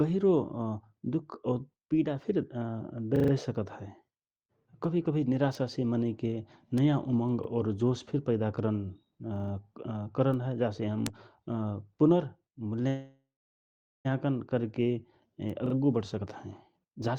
गहिरो दुःख औ पिडा फिर दए सकत हए । कभि कभि निराशा से मनै के नयाँ उमंग औ जोश फिर पैदा करन हए जा से हम पुनर मुल्याङ्कन करके अग्गु बढसकत हए । जा